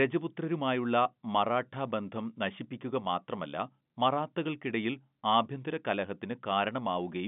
രജപുത്രരുമായുള്ള മറാഠാ ബന്ധം നശിപ്പിക്കുക മാത്രമല്ല മറാത്തകൾക്കിടയിൽ ആഭ്യന്തര കലഹത്തിന് കാരണമാവുകയും